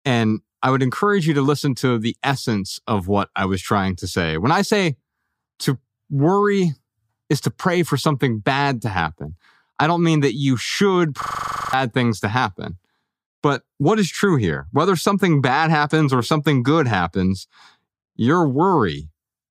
And I would encourage you to listen to the essence of what I was trying to say. When I say to worry is to pray for something bad to happen, I don't mean that you should pray bad things to happen. But what is true here? Whether something bad happens or something good happens, your worry